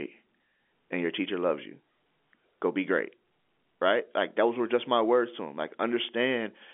and your teacher loves you go be great. Right? Like those were just my words to him. Like understand